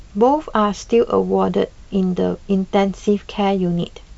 both are still awarded in the intensive care unit